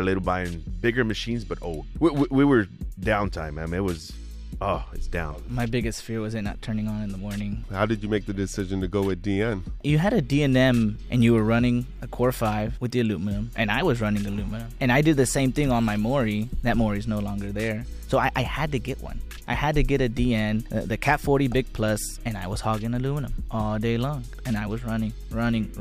little, buying bigger machines, but old. We, we, we were downtime, man. It was oh, it's down. My biggest fear was it not turning on in the morning. How did you make the decision to go with DN? You had a DNM and you were running a Core 5 with the aluminum, and I was running aluminum. And I did the same thing on my Mori. That Mori's no longer there. So I, I had to get one. I had to get a DN, uh, the Cat 40 Big Plus, and I was hogging aluminum all day long. And I was running, running,